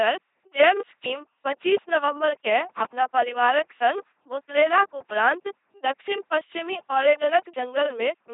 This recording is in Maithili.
जेम्स किम पचीस नवम्बरकेँ अपना परिवारक सङ्ग भुतलयलाक उपरान्त दक्षिण पश्चिमी ओरेगनक जङ्गलमे